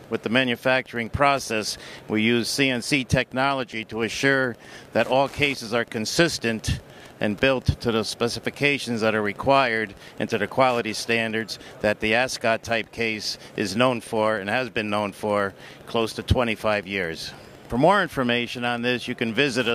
with the manufacturing process, we use CNC technology to assure that all cases are consistent and built to the specifications that are required and to the quality standards that the Ascot type case is known for and has been known for close to 25 years. For more information on this, you can visit